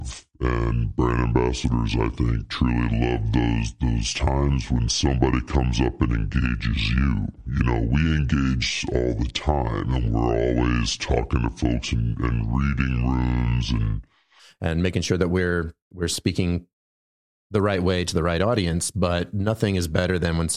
and brand ambassadors, I think, truly love those those times when somebody comes up and engages you. You know, we engage all the time, and we're always talking to folks and, and reading rooms and and making sure that we're we're speaking the right way to the right audience, but nothing is better than when